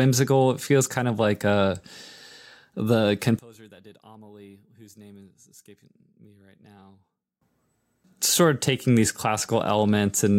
whimsical. It feels kind of like uh, the composer that did Amelie, whose name is escaping me right now. Sort of taking these classical elements and